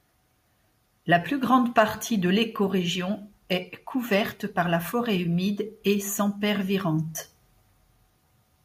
La plus grande partie de l'écorégion est couverte par la forêt humide et sempervirente.